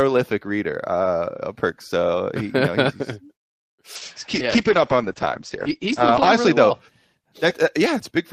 prolific reader, uh, a perk. So he, you know, he's, he's keep, yeah. keeping up on the times here. He, has been uh, honestly really well. though, that, uh, yeah, it's big for